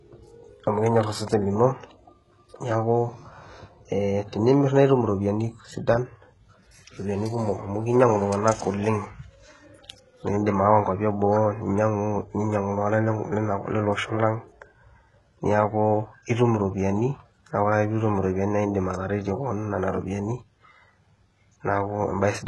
amu kenyor osesen lino. Neeku ee tenimir nae itum iropiani sidan iropiani kumok amu kinyang'u iltung'anak oleng' naa iindim ayawa nkaupi eboo, ninyang'u ninyang'u iltung'anak lina le lele osho lang' neeku itum iropiani, neeku ore ake piitum iropiani nae iindim ataretie keon nena ropiani, neeku embaye